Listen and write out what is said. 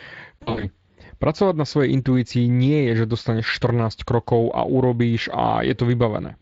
Pozri, Pracovať na svojej intuícii nie je, že dostaneš 14 krokov a urobíš a je to vybavené.